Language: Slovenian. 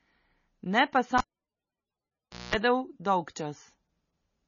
Ne pa predel dolgčas.